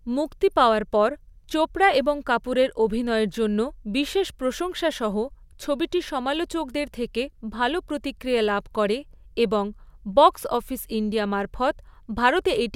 মুক্তি পাওয়ার পর, চোপড়া এবং কাপুরের অভিনয়ের জন্য বিশেষ প্রশংসা সহ ছবিটি সমালোচকদের থেকে ভালো প্রতিক্রিয়া লাভ করে এবং বক্স অফিস ইন্ডিয়া মারফৎ ভারতে এটি